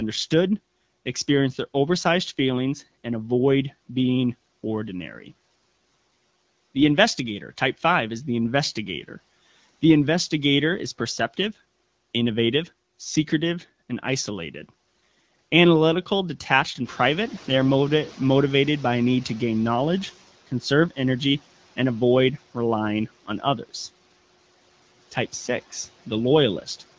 understood, experience their oversized feelings, and avoid being ordinary. The investigator, type 5, is the investigator. The investigator is perceptive, innovative, secretive, and isolated. Analytical, detached, and private, they are motiv- motivated by a need to gain knowledge, conserve energy, and avoid relying on others. Type 6, the loyalist.